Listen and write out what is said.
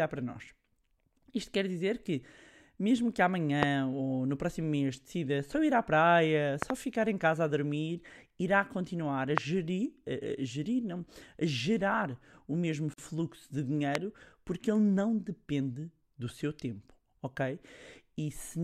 para nós. Isto quer dizer que mesmo que amanhã ou no próximo mês decida só ir à praia, só ficar em casa a dormir, irá continuar a gerir, a gerir não, a gerar o mesmo fluxo de dinheiro porque ele não depende do seu tempo, ok? E se